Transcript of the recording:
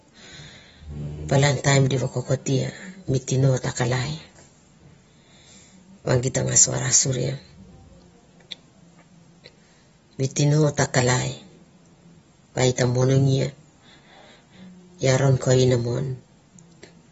palan taim di vakokotia mi tino ta kalai va git ta ngas varasaria mi tino ta kalai va i ta monangi i aron ko ina mon